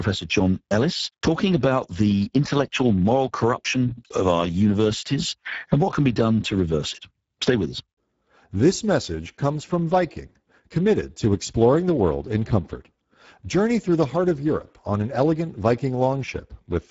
Professor John Ellis talking about the intellectual moral corruption of our universities and what can be done to reverse it. Stay with us. This message comes from Viking, committed to exploring the world in comfort. Journey through the heart of Europe on an elegant Viking longship with